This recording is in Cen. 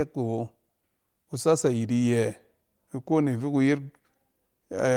kyɛk awo. Kusas ayit iyɛ, iko ne fi ku yet